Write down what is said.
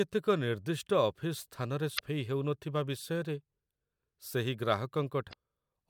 କେତେକ ନିର୍ଦ୍ଦିଷ୍ଟ ଅଫିସ୍ ସ୍ଥାନରେ ସଫେଇ ହେଉନଥିବା ବିଷୟରେ ସେହି ଗ୍ରାହକଙ୍କଠାରୁ